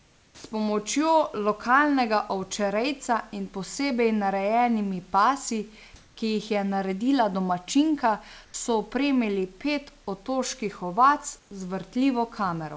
S pomočjo lokalnega ovčerejca in posebej narejenimi pasi, ki jih je naredila domačinka, so opremili pet otoških ovac z vrtljivo kamero.